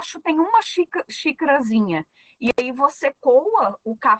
tem uma xíca- xícarazinha e aí você coa o